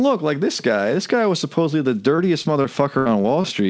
look, like this guy, this guy was supposedly the dirtiest motherfucker on Wall Street.